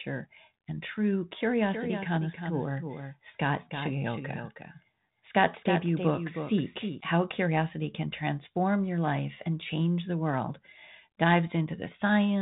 and true curiosity connoisseur Scott Shigeoka. Scott's debut book, Seek How Curiosity Can Transform Your Life and Change the World, dives into the science,